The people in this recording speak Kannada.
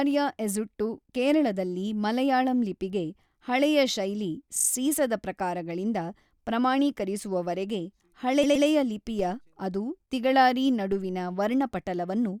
ಆರ್ಯ ಎಝುಟ್ಟು ಕೇರಳದಲ್ಲಿ ಮಲಯಾಳಂ ಲಿಪಿಗೆ ಹಳೆಯ ಶೈಲಿ ಸೀಸದ ಪ್ರಕಾರಗಳಿಂದ ಪ್ರಮಾಣೀಕರಿಸುವವರೆಗೆ ಹಳೆಯ ಲಿಪಿಯ ಅದು ತಿಗಳಾರಿ ನಡುವಿನ ವರ್ಣಪಟಲವನ್ನು